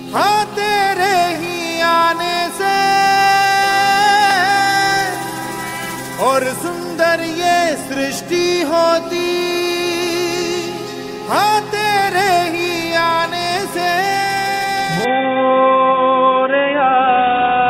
हाँ तेरे ही आने से और सुंदर ये सृष्टि होती